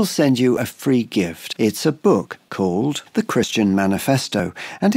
send you a free gift. It's a book called The Christian Manifesto, and